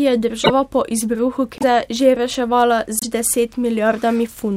je država po izbruhu krize že reševala deset milijardami